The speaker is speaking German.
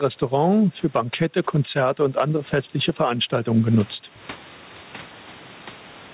Restaurant, für Bankette, Konzerte und andere festliche Veranstaltungen genutzt.